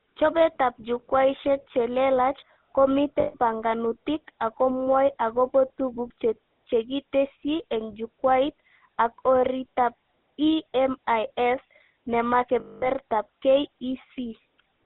Chobetab Jukwaishek chelelach, komiten banganutik akomwoi akobo tuguk chekitesyi en Jukwait ak oritab EMIS, nema kebebertaab KEC